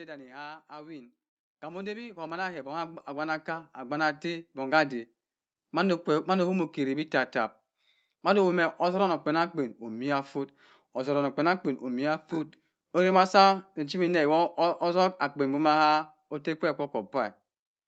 dawin kamodebi omanna heh ogbabaka agbana ate hah adeh mano kwe mano himo okari bi etata mano owomme osoh onung akpenang kpen umo afforrt osoh oneng kpenang kpen umi affort ohemasan nchibhe hoh soh akpen bumaha ote kwe okoh opa-eh